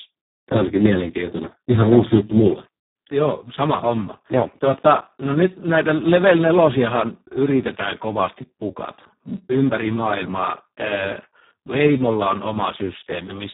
Tämä olikin mielenkiintoinen. Ihan Joo. uusi juttu mulle. Joo, sama homma. Joo. Tuota, no nyt näitä level nelosiahan yritetään kovasti pukata ympäri maailmaa. Äh, Veimolla on oma systeemi, missä